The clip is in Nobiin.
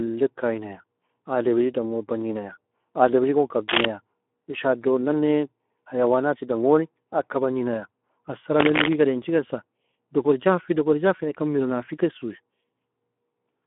malek aina ya ademri dangon bagni naya ademri gon kabji naya in shadoon nani حيوانات idan goni aka bagninaya asara melluk igadanchikasa dogor jafi dogor jafi na ikan mira nafikis uoe.